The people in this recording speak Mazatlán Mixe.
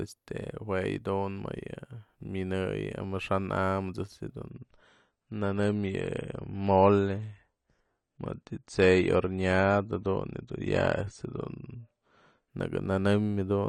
jue yadun më yë mynëyëy amaxan a'am ejt's dun nëmëm yë mole mëdë tsë'ëy horneado jadun ya'a ejt's dun nëkënë nëmëm jadun